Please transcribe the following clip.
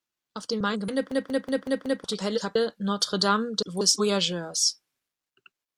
Auf dem Gemeindeboden die Kapelle Notre Dame des Voyageurs.